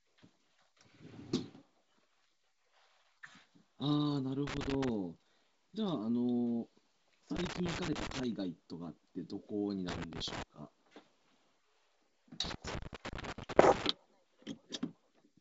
ああ、なるほど。じゃあ、あの、最近行かれた海外とかってどこになるんでしょうか